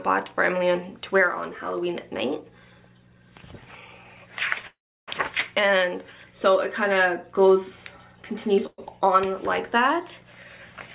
bought for Emily to wear on Halloween night and so it kind of goes continues on like that